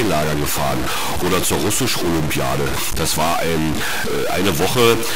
Ferienlager gefahren oder zur Russisch-Olympiade. Das war ein, äh, eine Woche